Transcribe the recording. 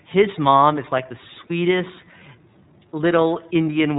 his mom is like the sweetest little Indian